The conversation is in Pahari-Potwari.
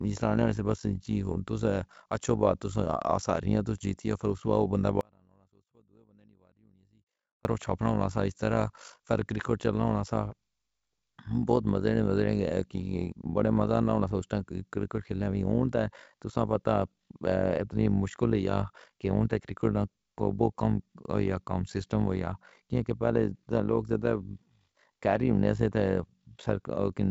باہر آ جاندا تے جیت جاندا۔ پر جے بندہ فیر چھپن دا فرق رکھ کے کھیڈنا بہت مزہ دیندا تھا۔ کرکٹ کھیڈن وچ اونٹ تے کھیڈنا سب توں مشکل ہوندا کیونکہ اونٹ تے کرکٹ دا نظام کمزور تھا۔ پہلے لوگ زیادہ گھریلو زندگی گزاردے تھے، سرکار تے